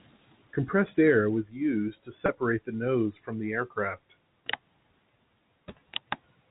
Compressed air was used to separate the nose from the aircraft.